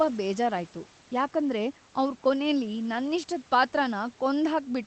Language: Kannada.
ಬೇಜಾರಾಯ್ತು, ಯಾಕಂದ್ರೆ ಅವ್ರು ಕೊನೇಲಿ ನನ್ನಿಷ್ಟದ್ ಪಾತ್ರನ ಕೊಂದ್ಹಾಕ್‌ಬಿಟ್ರು.